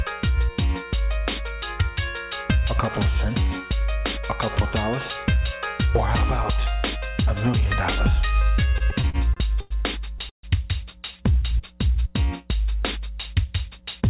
A couple of cents? A couple of dollars?